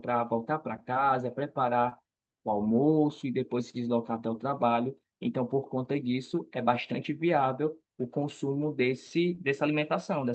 para voltar para casa, preparar o almoço e depois se deslocar até o trabalho. Então, por conta disso, é bastante viável o consumo desse, dessa alimentação, dessa